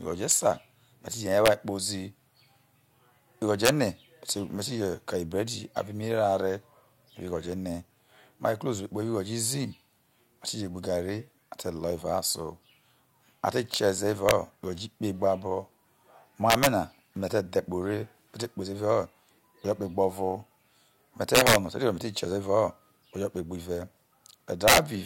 igho̱jo̱ esa me̱ teje niyaii woae kpozi igho̱jo̱ ene me̱te̱ me̱te̱ je̱ kai ibredi avo̱ mineral re evao igho̱jo̱ ene ma je close no evao igho̱jo̱ izii mate je̱ gbe gavvi ma te̱ to̱ evao aso ma te kie̱ze evao igho̱jo̱ ikpe gbabo̱ me̱ omame̱ na me̱ te̱ dhe̱. Kpoho̱ oreme te kpozi evao igho̱jo̱ kpegbo̱vo̱ me̱ te̱ ho̱ no̱, mete̱re ore no mete kie̱ze̱ evao igho̱jo̱ kpegbive̱ e̱de̱ avo̱ive̱